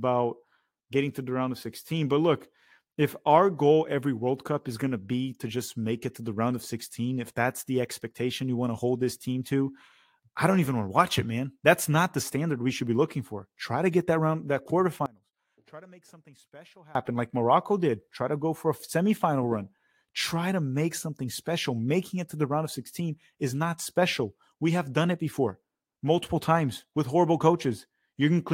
about getting to the round of 16. But look, if our goal every World Cup is going to be to just make it to the round of 16, if that's the expectation you want to hold this team to, I don't even want to watch it, man. That's not the standard we should be looking for. Try to get that round, that quarterfinals. Try to make something special happen, like Morocco did. Try to go for a semifinal run. Try to make something special. Making it to the round of 16 is not special. We have done it before multiple times with horrible coaches. Jurgen